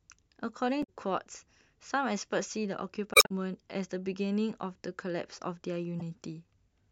according Quartz some experts see the occupy movement as the beginning of the collapse of their unity